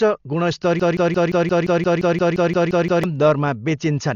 गुणस्तरीय कम दरमा बेचिन्छन्।